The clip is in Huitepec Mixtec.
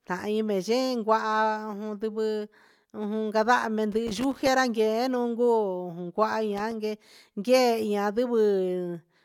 ta mbee ye guaha ndvɨ ujun gandaha ndu ru yee un guu jauha ndee ra yee ndehe ra ndivɨ